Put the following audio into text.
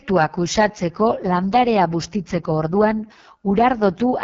Intsektuak uxatzeko landarea bustitzeko orduan, urardotu